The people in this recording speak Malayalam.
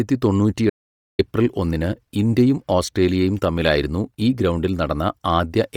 തൊണ്ണൂറ്റിയെട്ട് ഏപ്രിൽ ഒന്നിന് ഇന്ത്യയും ഓസ്ട്രേലിയയും തമ്മിലായിരുന്നു ഈ ഗ്രൗണ്ടിൽ നടന്ന ആദ്യ